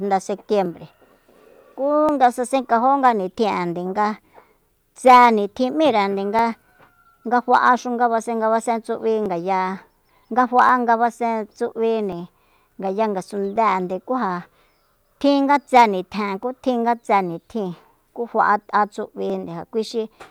nda setiembre ku nga sasenkajónga nitjin'ende nga tsé nitjin m'írende nga- nga fajaxu ngabasen ngabasen tsub'í ngaya nga fa'a ngabasen tsub'nde ngaya ngasundée ku ja tjin nga tse nitjen ku tjin nga tse nitjin ku fa'at'a tsb'inde ja kui xi